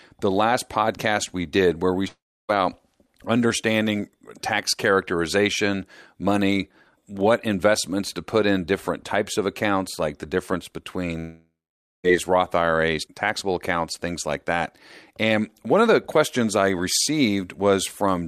the last podcast we did where we about understanding tax characterization, money, what investments to put in different types of accounts, like the difference between IRAs, Roth IRAs, taxable accounts, things like that. And one of the questions I received was from